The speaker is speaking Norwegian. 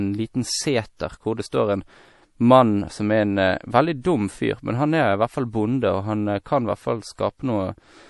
liten sæter hvor det står en mann som er en veldig dum fyr, men han er hvert fall bonde, og han kan hvert fall skape noe